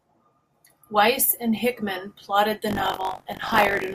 Weis and Hickman plotted the novel and hired an